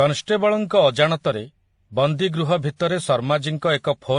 କନଷ୍ଟେବଳଙ୍କ ଅଜାଣତରେ, ବନ୍ଦୀଗୃହଭିତରେ ଶର୍ମାଜୀଙ୍କ ଏକ